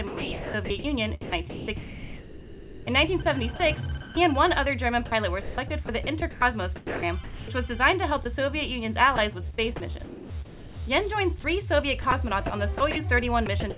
in the Soviet Union in the 1960s. In 1976, he and one other German pilot were selected for the Interkosmos program, which was designed to help the Soviet Union's allies with space missions. Jähn joined three Soviet cosmonauts on the Soyuz 31 mission to